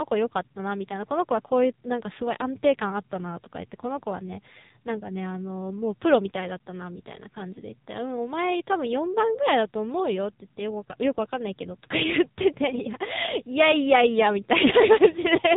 子良かったな」みたいな「この子はこういうなんかすごい安定感あったな」とか言って「この子はねなんかねあのもうプロみたいだったな」みたいな感じで言って「うんお前多分4番ぐらいだと思うよ」って言ってよくよくわかんないけどとか言ってて「いやいやいやいや」みたいな感じで